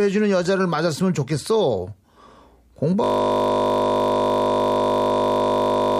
여자를 맞았으면 좋겠어. 공부하고 충분하잖아.